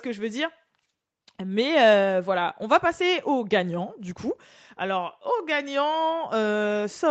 que je veux dire mais voilà, on va passer aux gagnant du coup. Alors, au gagnant, so